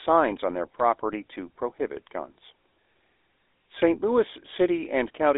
signs on their property to prohibit guns. St. Louis city and county